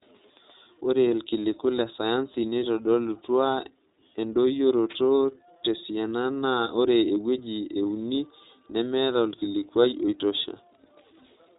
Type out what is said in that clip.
Ore ilikiliku le sayansi neitodolutua endoyioroto tesiana naa ore ewueji e uni nemeeta olkilikua oitosha.